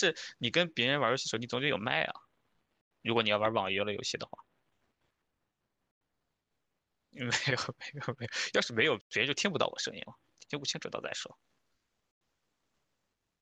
是你跟别人玩游戏的时候，你总得有麦啊。如果你要玩网游类游戏的话，没有没有没有，要是没有，别人就听不到我声音了，听不清楚到再说。